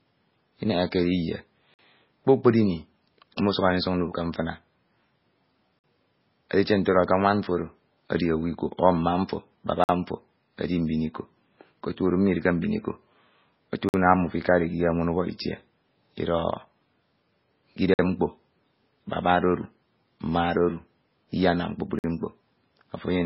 inehekede iyie kpukpru ini, mmo ọsuk enyem ndisuk ndu ke mfina me nwan mfo oro edi owu iko ọ mma mfo ọ baba mfo edi owu iko k'otu oro mmo idihe mbin iko, otu naña mmafo ikade iketie iwin ubọk itie idọho idem mkpo baba do odu mma do odu iyenam kpukpru mkpo afo enyem